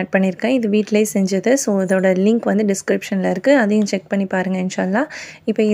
add பண்ணியிருக்கேன் இது வீட்டிலே செஞ்சது ஸோ இதோட லிங்க் வந்து டிஸ்கிரிப்ஷனில் இருக்குது அதையும் செக் பண்ணி பாருங்கள் இன்ஷால்லா இப்போ